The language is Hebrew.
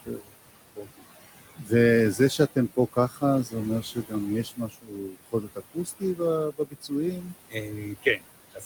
ספר. פוקר פייס. וזה שאתם פה ככה, זה אומר שגם יש משהו בכל זאת אקוסטי בביצועים? אה, כן, יחסית